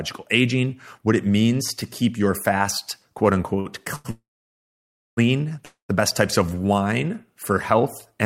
aging, what it means to keep your fast quote unquote clean, the best types of wine for health and